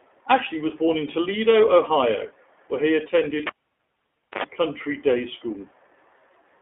Ashley was born in Toledo, Ohio where he attended Country Day School.